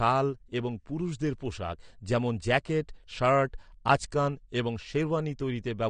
শাল এবং পুরুষদের পোশাক, যেমন জ্যাকেট, শার্ট, আচকান এবং শেরওয়ানি তৈরিতে